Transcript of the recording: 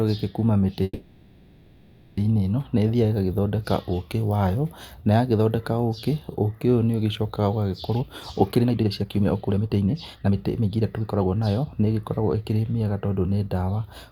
gĩkĩ kuma miti-inĩ ĩno nĩ ĩthiaga ĩgagĩthondeka ũkĩ wayo na, yagĩthondeka ũkĩ ũkĩ ũyũ nĩ ũgĩcokaga ũgagĩkorwo ũkĩrĩ na indo iria ciakiumĩra o kũrĩa mĩti-inĩ. Na mĩtĩ mĩingĩ ĩrĩa tũgĩkoragwo nayo nĩ ĩgĩkoragwo ĩkĩrĩ mĩega tondũ nĩ ndawa.